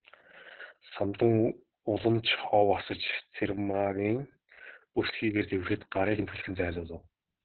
Самдан улам ч ов асаж Цэрэгмаагийн бүсэлхийгээр тэврэхэд гарыг нь түлхэн зайлуулав.